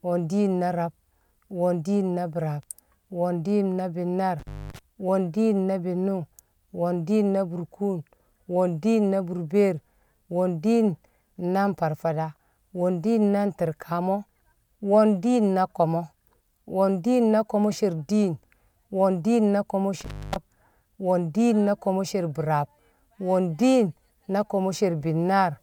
Wo̱n diin na rab. Wo̱n diin na bi̱raab. Wo̱n diin na bi̱nnaar. Wo̱n diin na bi̱nnṵng. Wo̱n diin na burkuun. Wo̱n diin na burbeer. Wo̱n diin na nFarFaFa. Wo̱n diin na nTi̱rkamo. Wo̱n diin na ko̱mo̱. Wo̱n diin na ko̱mo̱ sher diin. Wo̱n diin na ko̱mo̱ rab. Wo̱n diin na ko̱mo̱ sher bi̱raab. Wo̱n diin na ko̱mo̱ sher binnaar.